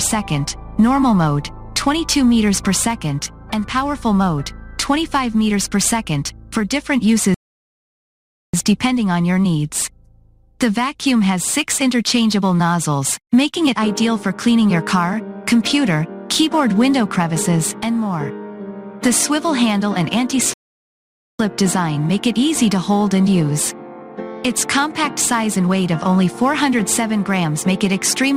second, normal mode, 22 meters per second, and powerful mode, 25 meters per second, for different uses depending on your needs. The vacuum has six interchangeable nozzles, making it ideal for cleaning your car, computer, keyboard window crevices, and more. The swivel handle and anti-slip design make it easy to hold and use. Its compact size and weight of only 407 grams make it extremely